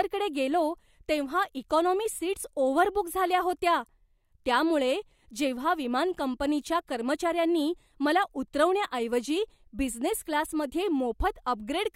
गेलो तेव्हा economy seats overbook झाल्या होत्या, त्यामुळे जेव्हा विमान कंपनीच्या कर्मचाऱ्यांनी मला उतरवण्याऐवजी बिझनेस क्लासमध्ये मोफत अपग्रेड